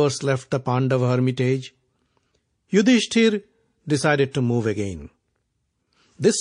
left the Pandava hermitage, Yudhishthir decided to move again. This